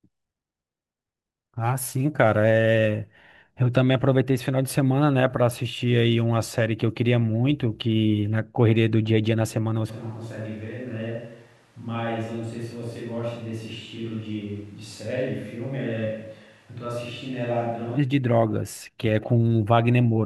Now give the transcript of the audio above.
Ah, sim, cara. É... Eu também aproveitei esse final de semana, né, para assistir aí uma série que eu queria muito, que na correria do dia a dia na semana você não consegue ver, né? Mas eu não sei se você gosta desse estilo de, de série, de filme. É... Eu tô assistindo é Ladrões de Drogas, que é com o Wagner Moura.